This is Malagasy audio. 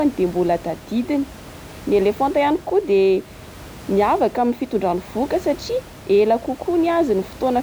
de mbola tadidiny, ny elefanta iany koa de miavaka amin'ny fitondrany vohoka satria ela kokoa ny azy ny